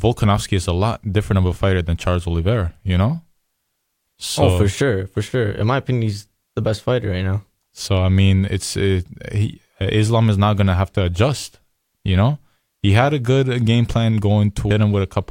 Volkanovski is a lot different of a fighter than Charles Oliveira, you know? Oh, so, oh, for sure, for sure. In my opinion, he's the best fighter right now. So I mean, it's it, uh, he, Islam is not gonna have to adjust. You know, he had a good uh, game plan going towards hit him with a couple